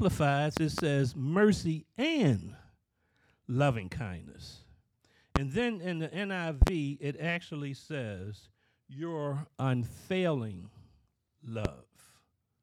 Amplified, it says mercy and loving kindness. And then in the NIV, it actually says your unfailing love.